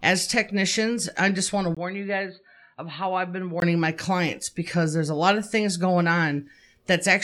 as technicians, I just want to warn you guys of how I've been warning my clients because there's a lot of things going on that's